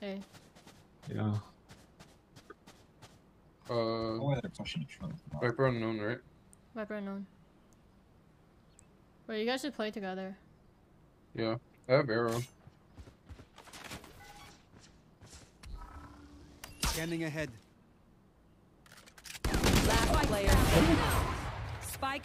hey. Yeah. Uh. Oh, Viper unknown, right? Viper unknown. Wait, you guys should play together. Yeah, I have arrow. Scanning ahead. Last player. Spike